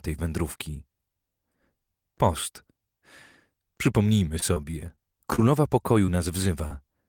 tej wędrówki. Post. Przypomnijmy sobie, królowa pokoju nas wzywa.